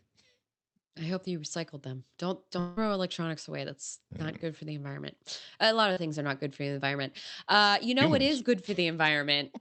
I hope you recycled them. Don't don't throw electronics away. That's not mm-hmm. good for the environment. A lot of things are not good for the environment. Uh, you know what is good for the environment?